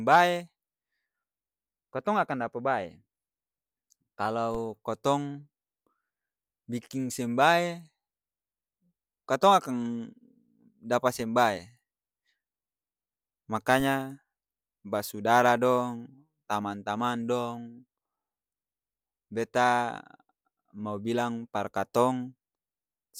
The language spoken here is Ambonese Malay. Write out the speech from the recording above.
bae, kotong akan dapa bae kalau kotong biking seng bae, katong akang dapa seng bae, makanya basudara dong, tamang-tamang dong, beta mau bilang par katong